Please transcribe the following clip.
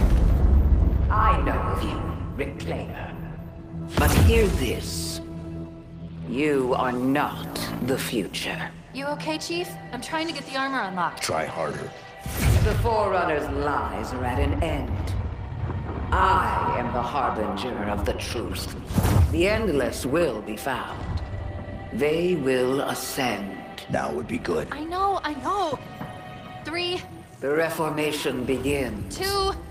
You are not the future. You okay, Chief? I'm trying to get the armor unlocked. Try harder. The Forerunner's lies are at an end. I am the harbinger of the truth. The Endless will be found. They will ascend. Now would be good. I know, I know. Three. The Reformation begins. Two.